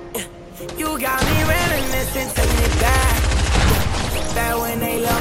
You got me reminiscing, taking it back. Back when they love